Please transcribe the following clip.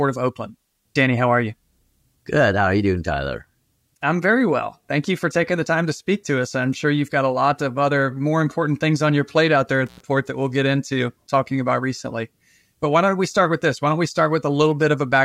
of Oakland. Danny, how are you? Good. How are you doing, Tyler? I'm very well. Thank you for taking the time to speak to us. I'm sure you've got a lot of other more important things on your plate out there at port that we'll get into talking about recently. But why don't we start with this? Why don't we start with a little bit of a